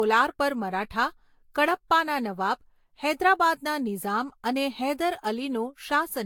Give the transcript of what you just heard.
કોલાર પર મરાઠા, કડપ્પાના નવાબ, હૈદરાબાદના નિઝામ અને હૈદર અલીનું શાસન